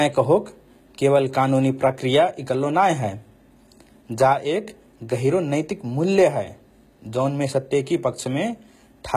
कहोक केवल कानुनी प्रक्रिया इकल्लो नाए हए, जा एक गहिरो नैतिक मूल्य हए, जौनमे सत्यकि पक्षमे